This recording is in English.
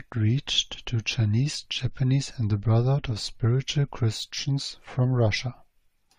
reached to Chinese, Japanese, and the Brotherhood of Spiritual Christians from Russia.